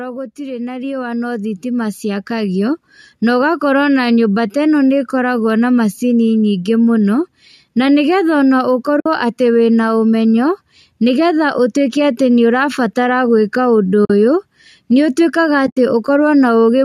gũtirĩ na riũa no thitima ciakagio, na ũgakora ona nyũmba te no nĩ ĩkoragwo na macini nyingĩ mũno, na nĩgetha ona ũkorwo atĩ wina ũmenyo, nĩgetha ũtuĩke atĩ nĩ ũrabatara gwĩka ũndũ ũyũ, nĩ ũtuĩkaga atĩ ũkorwo na ũgĩ